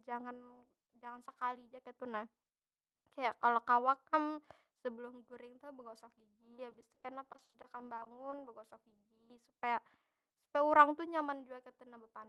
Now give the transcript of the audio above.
jangan, jangan sekali ja kaytu nah. Kaya, kalau kawa kam sebelum guring tu begosok gigi. Habis tu kena pas sudah kam bangun begosok gigi. Supaya, suapay urang tu nyaman jua kaytu nah bepander